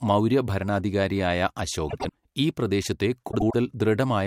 മൗര്യ ഭരണാധികാരിയായ അശോകൻ, ഈ പ്രദേശത്തെ കൂടുതൽ ദൃഢമായ